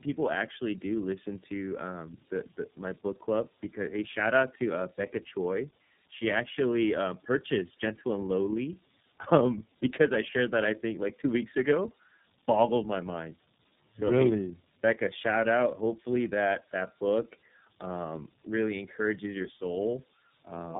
people actually do listen to um, the, the my book club because hey, shout out to uh, Becca Choi. She actually uh, purchased Gentle and Lowly um, because I shared that I think like two weeks ago. Boggled my mind. So really, hey, Becca, shout out. Hopefully that that book um, really encourages your soul. Um,